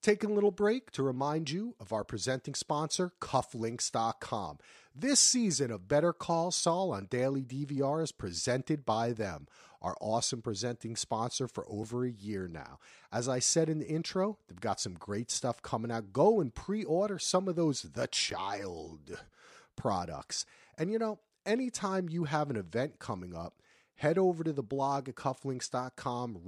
Taking a little break to remind you of our presenting sponsor, cufflinks.com. This season of Better Call Saul on Daily DVR is presented by them, our awesome presenting sponsor for over a year now. As I said in the intro, they've got some great stuff coming out. Go and pre order some of those The Child products. And you know, anytime you have an event coming up, head over to the blog at cufflinks.com,